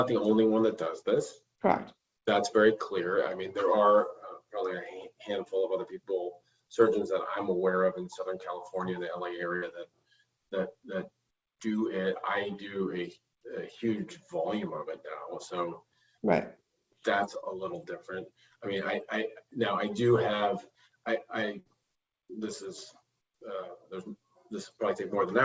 the only one that does this. Correct. That's very clear. I mean, there are uh, probably a handful of other people, surgeons that I'm aware of in Southern California, the LA area, that that that do it. I do a a huge volume of it now. So right, that's a little different. I mean, I, I now I do have I, I this is uh, there's this probably take more than an